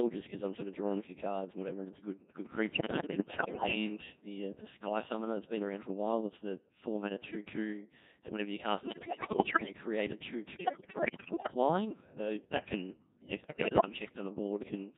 just because I'm sort of drawing a few cards and whatever, and it's a good good creature. And then Talrand, the uh, the Sky Summoner, that's been around for a while. It's the four mana two two that whenever you cast an instant or sorcery, you create a two two Drake with flying. So that can if that goes unchecked on a board, can